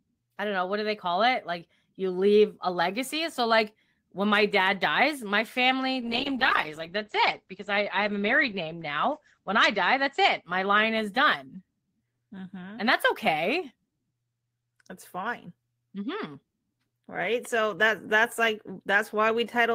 I don't know, what do they call it? Like, you leave a legacy. So, like, when my dad dies, my family name dies. Like, that's it because I, I have a married name now. When I die, that's it. My line is done. Mm-hmm. And that's okay. That's fine. Mm-hmm. Right. So that that's like that's why we titled